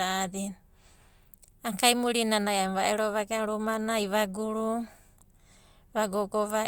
a'adina. Kaimurinanai a'ana va ero vagana rumanai vaguru, vagogo